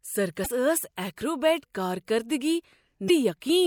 سرکسس ٲس ایکروبیٹ کارکردگی یقین